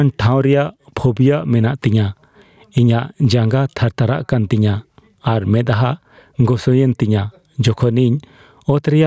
ᱴᱷᱟᱶ ᱨᱮᱭᱟᱜ ᱯᱷᱳᱵᱤᱭᱟ ᱢᱮᱱᱟᱜ ᱛᱤᱧᱟᱹ᱾ ᱤᱧᱟᱹᱜ ᱡᱟᱸᱜᱟ ᱛᱷᱟᱨᱛᱷᱟᱨᱟᱜ ᱠᱟᱱ ᱛᱤᱧᱟᱹ ᱟᱨ ᱢᱮᱸᱫᱦᱟ ᱜᱚᱥᱚᱭᱮᱱ ᱛᱤᱧᱟᱹ ᱡᱚᱠᱷᱚᱱ ᱤᱧ ᱚᱛ ᱨᱮᱭᱟᱜ